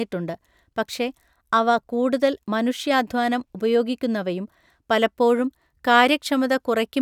നടന്നിട്ടുണ്ട്, പക്ഷെ അവ കൂടുതൽ മനുഷ്യാധ്വാനം ഉപയോഗിക്കുന്നവയും, പലപ്പോഴും കാര്യക്ഷമത